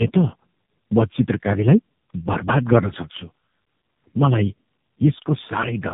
त म चित्रकारीलाई बर्बाद गर्न सक्छु। मलाई यसको साह्रै